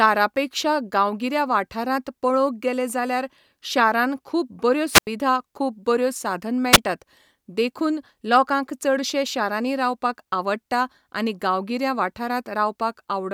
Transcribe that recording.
शारा पेक्षा गांवगिऱ्या वाठारांत पळोवंक गेले जाल्यार शारान खूब बऱ्यो सुविधा खूब बऱ्यो साधन मेळटात देखून लोकांक चडशे शारांनी रावपाक आवडटा आनी गांवगिऱ्या वाठारांत रावपाक आवडना